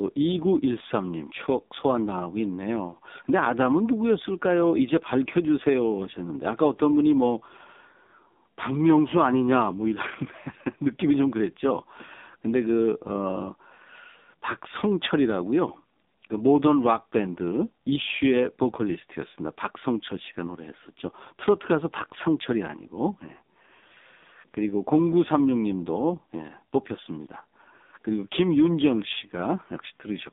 또 2913님 추억 소환당하고 있네요. 근데 아담은 누구였을까요? 이제 밝혀주세요 하셨는데 아까 어떤 분이 뭐 박명수 아니냐 뭐 이런 느낌이 좀 그랬죠. 근데 그어 박성철이라고요. 그 모던 락 밴드 이슈의 보컬리스트였습니다. 박성철 씨가 노래했었죠. 트로트 가수 박상철이 아니고. 예. 그리고 0936님도 예, 뽑혔습니다. 그리고 김윤정 씨가 역시 들으셨군요.